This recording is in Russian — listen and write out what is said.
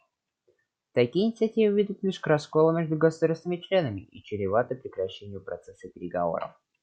Такие инициативы ведут лишь к расколу между государствами-членами и чреваты прекращением процесса переговоров.